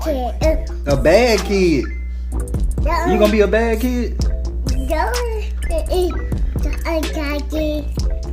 kid. A bad kid. No. You gonna be a bad kid? No, a bad kid.